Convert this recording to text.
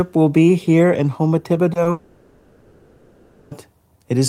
will be here in Houma-Thibodaux, it is